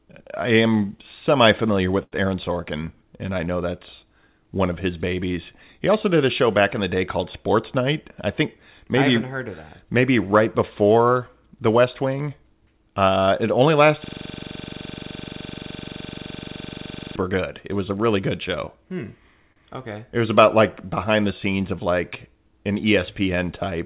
I am semi familiar with Aaron Sorkin, and I know that's one of his babies. He also did a show back in the day called Sports Night. I think maybe I heard of that. Maybe right before The West Wing. Uh, it only lasted super good. It was a really good show. Hmm. Okay. It was about like behind the scenes of like an ESPN type